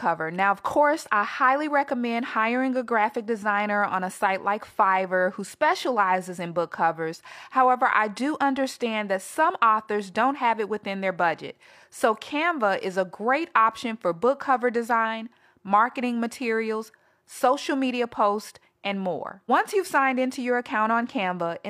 cover. Now, of course, I highly recommend hiring a graphic designer on a site like Fiverr who specializes in book covers. However, I do understand that some authors don't have it within their budget. So Canva is a great option for book cover design design, marketing materials, social media posts, and more. Once you've signed into your account on Canva,